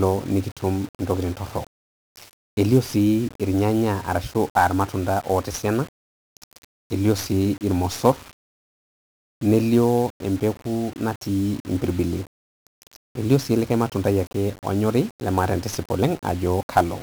nekitum ntokitin torok. Elio sii irnyanya arashu irmatunda oota esiana, elio sii irmosor, nelio empeku natii impirbili. Elio sii likai matundai ake onyori lemaata entisip oleng' ajo kalo.